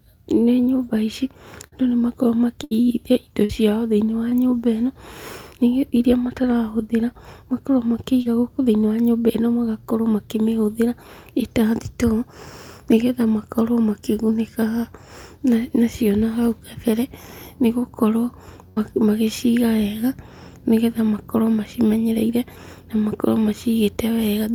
nĩ nyũmba ici, andũ nĩmakoragwo makĩhithia indo ciao thĩiniĩ wa nyũmba ĩno, irĩa matarahũthĩra, makoragwo makĩiga gũkũ thĩiniĩ wa nyũmba ĩno magakorwo makĩmĩhũthĩra ĩta thitoo, nĩgetha makorwo makĩgunĩka nacio nahau gabere, nĩgũkorwo magĩciga wega, nĩgetha makorwo macimenyereire, na makorwo macigĩte wega